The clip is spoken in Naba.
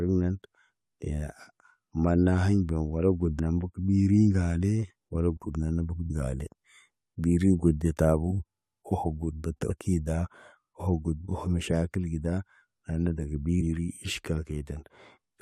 rəm nen, eya, maana haɲ biɲ wala got dana buk biirii ŋgale wala kudna buk ŋgale. Biri got de tabo, oho got bat harki daa, oho got boho miʃaakil gida. Naana dege birini, ɓiri, iʃ ka keytan,